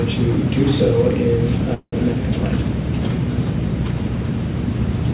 to do so in an amended complaint.